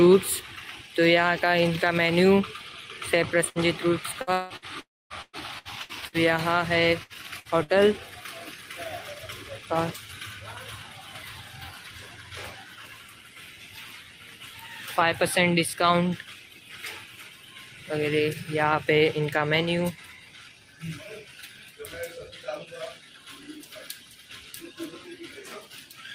roots तो यहाँ का इनका मेन्यू शेफ प्रसन्नजीत रूट्स का तो यहाँ है होटल का फाइव परसेंट डिस्काउंट वगैरह यहाँ पे इनका मेन्यू